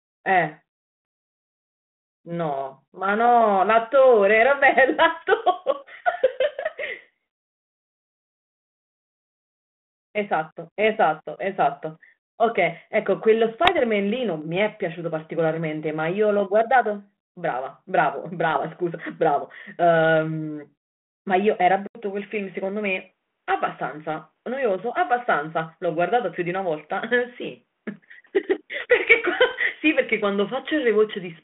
Eh, no, ma no, l'attore, era bello, l'attore. Esatto, esatto, esatto. Ok, ecco, quello Spider-Man lì non mi è piaciuto particolarmente, ma io l'ho guardato. Brava, bravo, brava, scusa, bravo. Ehm, ma io era brutto quel film, secondo me? Abbastanza. Noioso? Abbastanza. L'ho guardato più di una volta? Sì. Perché qua- Sì, perché quando faccio il rewatch di